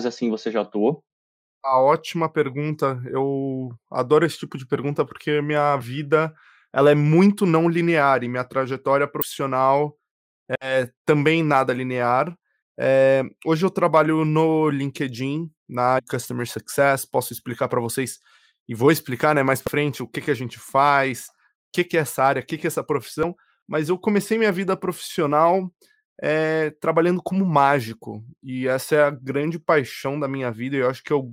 assim você já atuou? A ah, ótima pergunta. Eu adoro esse tipo de pergunta porque minha vida ela é muito não linear e minha trajetória profissional é também nada linear. É, hoje eu trabalho no LinkedIn na área Customer Success. Posso explicar para vocês e vou explicar, né, mais para frente o que que a gente faz, o que que é essa área, o que que é essa profissão mas eu comecei minha vida profissional é, trabalhando como mágico. E essa é a grande paixão da minha vida, e eu acho que é o